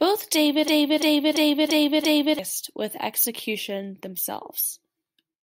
Both David faced with execution themselves.